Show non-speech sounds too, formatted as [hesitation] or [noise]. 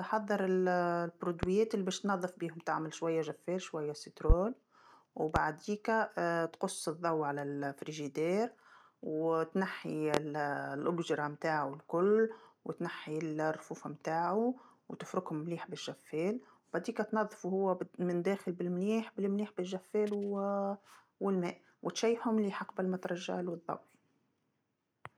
حضر ال- المنتوجات اللي باش تنظف بيهم تعمل شويه ماء جافيل شويه ليمون، وبعديكا [hesitation] تقص الضو على ال-الثلاجه وتنحي ال- اللوغجرام تاعو الكل وتنحي ال- الرفوف متاعو وتفركهم مليح بماء الجافيل وبعديكا تنظفو هو من الداخل بالمليح بالمليح بماء الجافيل و- والماء وتشيحو مليحه قبل ما ترجعلو الضو.